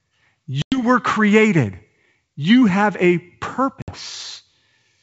You were created. You have a purpose.